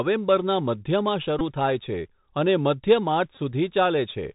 નવેમ્બરના મધ્યમાં શરૂ થાય છે અને મધ્ય માર્ચ સુધી ચાલે છે.